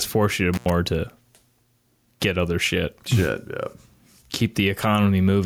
force you to more to get other shit. Shit, yeah keep the economy moving.